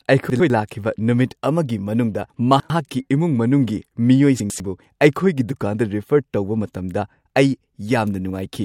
ꯑꯩꯈꯣꯏꯗ ꯂꯥꯛꯈꯤꯕ ꯅꯨꯃꯤꯠ ꯑꯃꯒꯤ ꯃꯅꯨꯡꯗ ꯃꯍꯥꯛꯀꯤ ꯏꯃꯨꯡ-ꯃꯅꯨꯡꯒꯤ ꯃꯤꯑꯣꯏꯁꯤꯡꯕꯨ ꯑꯩꯈꯣꯏꯒꯤ ꯗꯨꯀꯥꯟꯗ ꯔꯤꯐꯔ ꯇꯧꯕ ꯃꯇꯝꯗ ꯑꯩ ꯌꯥꯝꯅ ꯅꯨꯡꯉꯥꯏꯈꯤ꯫